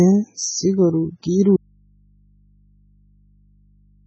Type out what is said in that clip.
si kirutoi Helikoptait?